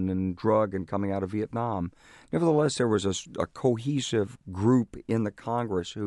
and drug and coming out of Vietnam. Nevertheless, there was a, a cohesive group in the Congress